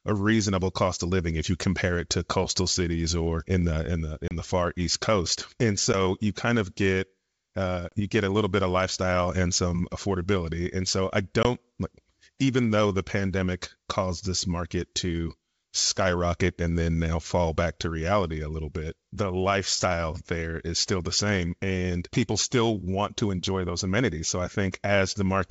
a reasonable cost of living if you compare it to coastal cities or in the in the in the far east coast. And so you kind of get uh, you get a little bit of lifestyle and some affordability. And so I don't like even though the pandemic caused this market to skyrocket and then now fall back to reality a little bit, the lifestyle there is still the same and people still want to enjoy those amenities. So I think as the market